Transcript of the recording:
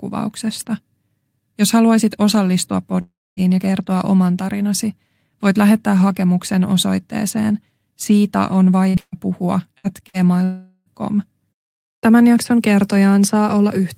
kuvauksesta. Jos haluaisit osallistua podcastiin ja kertoa oman tarinasi, voit lähettää hakemuksen osoitteeseen siitä on vaikea puhua at gmail.com. Tämän jakson kertojaan saa olla